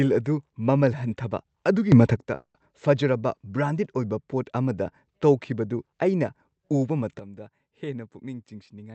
ꯗꯤꯜ ꯑꯗꯨ ꯃꯃꯜ ꯍꯟꯊꯕ ꯑꯗꯨꯒꯤ ꯃꯊꯛꯇ ꯐꯖꯔꯕ, ꯕ꯭ꯔꯥꯟꯗꯦꯗ ꯑꯣꯏꯕ ꯄꯣꯠ ꯑꯃꯗ ꯇꯧꯈꯤꯕꯗꯨ ꯑꯩꯅ ꯎꯕ ꯃꯇꯝꯗ ꯍꯦꯟꯅ ꯄꯨꯛꯅꯤꯡ ꯆꯤꯡꯁꯤꯟꯅꯤꯡꯉꯥꯏ ꯑꯣꯏꯈꯤ꯫